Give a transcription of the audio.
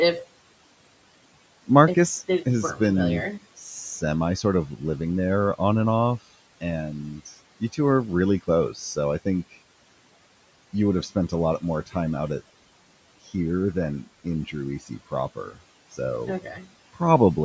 if Marcus if has been semi sort of living there on and off, and you two are really close. So I think you would have spent a lot more time out at here than in Druisi proper. So okay, Probably.